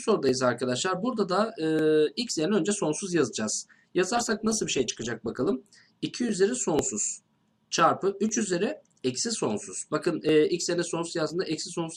sorudayız arkadaşlar. Burada da e, x yerine önce sonsuz yazacağız. Yazarsak nasıl bir şey çıkacak bakalım. 2 üzeri sonsuz çarpı 3 üzeri eksi sonsuz. Bakın e, x'e de sonsuz yazdığında eksi sonsuz